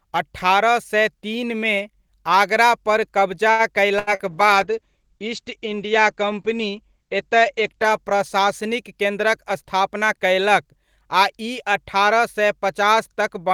अठारह सय तीनमे, आगरा पर कबजा कयलाक बाद ईस्ट इण्डिया कम्पनी एतय एकटा प्रशासनिक केन्द्रक स्थापना कयलक आ ई अठारह सय पचास तक